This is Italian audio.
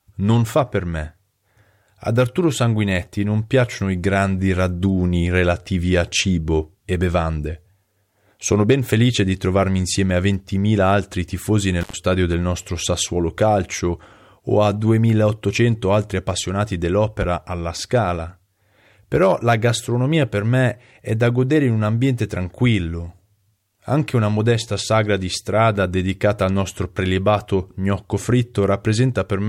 Non fa per me. Ad Arturo Sanguinetti non piacciono i grandi raduni relativi a cibo e bevande. Sono ben felice di trovarmi insieme a 20.000 altri tifosi nello stadio del nostro Sassuolo Calcio o a 2.800 altri appassionati dell'opera alla Scala. Però la gastronomia per me è da godere in un ambiente tranquillo, anche una modesta sagra di strada dedicata al nostro prelibato gnocco fritto rappresenta per